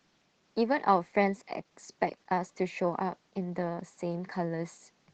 even our friends expect us to show up in the same colours